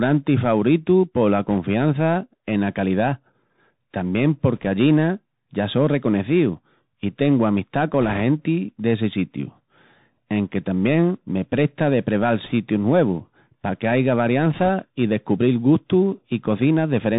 favoritu pola confianza ena calidá, tamién porque allina ya so reconecíu i tengu amistá cola genti dessi sitiu, enque tamién me presta de preval sitius nuevus pa qu'aiga variança i descubril gustus i cozinas